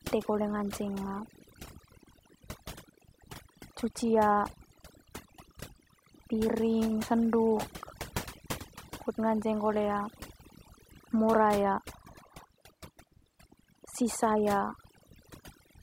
ite kole nganceng cuci piring, senduk, kut nganceng kole mora sisa